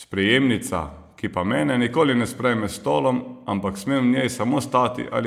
Sprejemnica, ki pa mene nikoli ne sprejme s stolom, ampak smem v njej samo stati ali